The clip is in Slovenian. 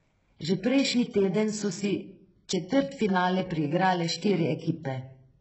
Že prejšnji teden so si četrtfinale priigrale štiri ekipe.